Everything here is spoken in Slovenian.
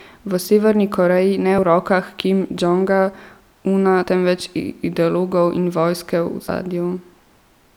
V Severni Koreji ne v rokah Kim Džong Una, temveč ideologov in vojske v ozadju.